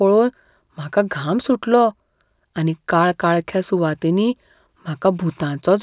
पळोवन म्हाका घाम सुटलो आनी काळकाळख्या सुवातींनी म्हाका भुतांचोच